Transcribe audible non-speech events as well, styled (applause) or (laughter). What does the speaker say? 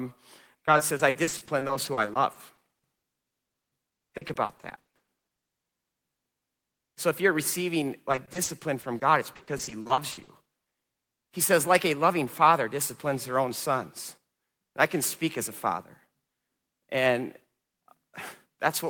God says, I discipline those who I love. Think about that. So if you're receiving like discipline from God, it's because he loves you. He says, like a loving father disciplines their own sons. And I can speak as a father. And (sighs) that's what